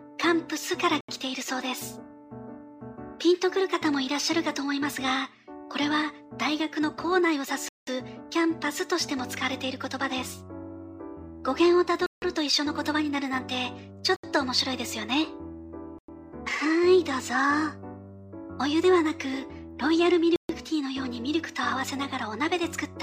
カンプスから来ているそうです。ピンとくる方もいらっしゃるかと思いますが、これは大学の校内を指すキャンパスとしても使われている言葉です。語源をたどると一緒の言葉になるなんて、ちょっと面白いですよね。はい、どうぞ。お湯ではなく、ロイヤルミルクティーのようにミルクと合わせながらお鍋で作っ